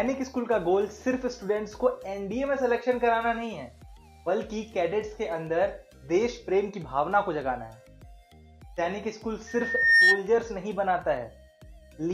सैनिक स्कूल का गोल सिर्फ स्टूडेंट्स को एनडीए में सिलेक्शन कराना नहीं है बल्कि कैडेट्स के अंदर देश प्रेम की भावना को जगाना है सैनिक स्कूल सिर्फ सोल्जर्स नहीं बनाता है